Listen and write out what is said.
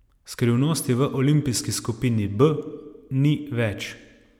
Skrivnosti v olimpijski skupini B ni več.